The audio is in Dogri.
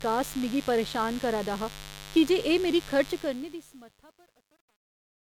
विकास मिगी परेशान करै दा हा की जे एह् मेरी खर्च करने दी समर्था पर असर पाग।